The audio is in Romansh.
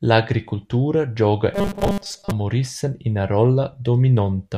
L’agricultura gioga aunc oz a Morissen ina rolla dominonta.